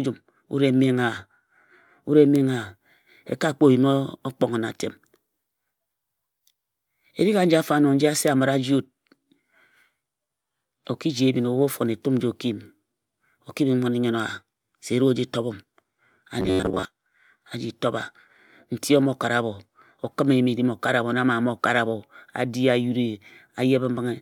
ejum wut emenghe wa. Wut e menghe wa. E ka kpo yim okponghe na atem. Erik aji afo ano nji ase amire a jii wut, o ki ji ebhinj ebhu o fon etum nji o ki yim, o ki bhing mmoni nnyien owa se e rue oji tobham. Ane a rua a ji tob wa. Nti o mo kare abho. O kim eyim-edim o kare abho. O nam aminm o kare abho a di a yuri a yebhe mbinghe.